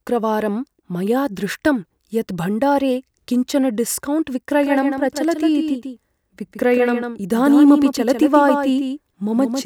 गतशुक्रवारं मया दृष्टम् यत् भण्डारे किञ्चन डिस्कौण्ट् विक्रयणं प्रचलति इति, विक्रयणं इदानीमपि चलति वा इति मम